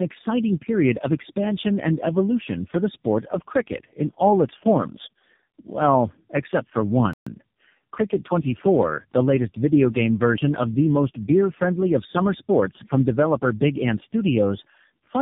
exciting period of expansion and evolution for the sport of cricket in all its forms, well, except for one. Cricket 24, the latest video game version of the most beer friendly of summer sports from developer Big Ant Studios, finds